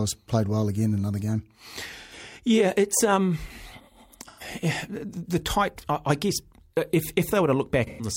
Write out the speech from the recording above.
played well again another game. Yeah, it's um, the tight. I guess if if they were to look back the